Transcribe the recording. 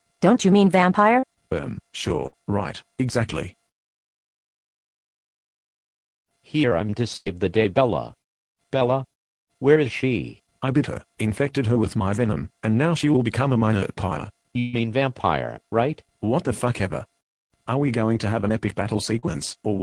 Don't you mean vampire? Um, sure, right, exactly. Here I'm to save the day Bella. Bella? Where is she? I bit her, infected her with my venom, and now she will become a Meyerpire. You mean vampire, right? What the fuck ever. Are we going to have an epic battle sequence, or